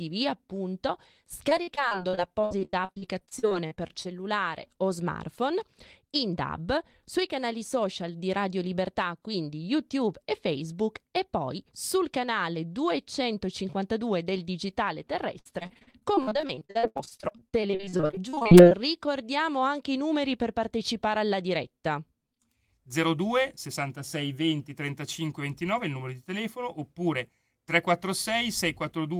tv appunto, scaricando l'apposita applicazione per cellulare o smartphone in DAB, sui canali social di Radio Libertà, quindi YouTube e Facebook, e poi sul canale 252 del digitale terrestre, comodamente dal vostro televisore. Giulio, ricordiamo anche i numeri per partecipare partecipare alla diretta. 02 66 20 35 29 il numero di telefono oppure 346 642